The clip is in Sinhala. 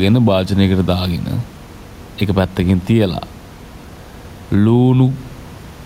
භාජනයකට දාගෙන ඒක පැත්තකින් තියලා ළූණු